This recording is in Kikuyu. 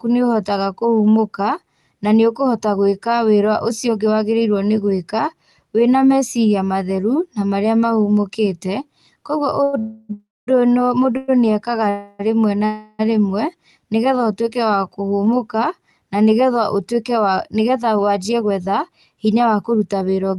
nĩ ũhotaga kũhũmũka na nĩ ũkũhota gwĩka wĩra ũcio ũngĩ wagĩrĩurwo nĩ gũĩka, wĩna meciria matheru na marĩa mahũmũkĩte. Koguo ũndũ ũyũ mũndũ nĩ ekaga rĩmwe na rĩmwe, nĩgetha ũtuĩke wa kũhũmũka, na nĩgetha ũtuĩke wa, nĩgetha wanjie gwetha hinya wa kũruta wĩra